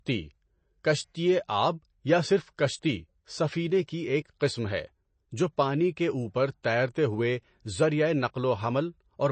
کشتی، کشتیِ آب یا صرف کشتی سفینے کی ایک قسم ہے جو پانی کے اُوپر تیرتے ہوئے ذریعۂ نقل و حمل اور